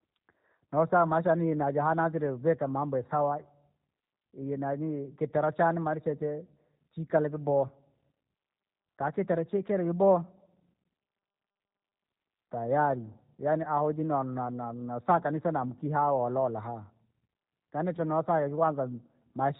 nosama maisha yaani najaha nanzire vika mambo isawa, iye nanii kitala chane marisha chee, chikala vyaboha, katikara cheekela vyaboha, tayari, yaani ahojinwa na- na- na- nasaka kanisa namkiaha olola haa. Yaani chonosaka ivikwanza vii, maisha